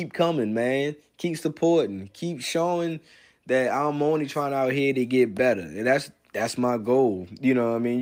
keep coming, man. Keep supporting. Keep showing that I'm only trying out here to get better. And that's that's my goal. You know I mean?